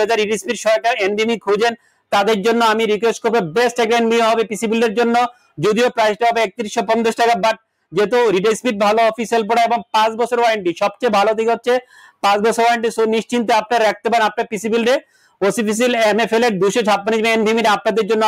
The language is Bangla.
হাজার ইডিসপির একটা এনভিমি খুঁজেন তাদের জন্য আমি রিকোয়েস্ট করবো বেস্ট একটা এনভিমি e হবে পিসি বিল্ডের জন্য যদিও প্রাইসটা হবে একত্রিশশো পঞ্চাশ টাকা বাট যেহেতু রিটেল স্পিড ভালো অফিসিয়াল প্রোডাক্ট এবং পাঁচ বছর ওয়ারেন্টি সবচেয়ে ভালো দিক হচ্ছে পাঁচ বছর ওয়ারেন্টি সো নিশ্চিন্তে আপনারা রাখতে পারেন আপনার পিসি বিল্ডে ওসিফিসিল এম এফ এল এর দুশো ছাপ্পান্ন এন এনভিমিটা আপনাদের জন্য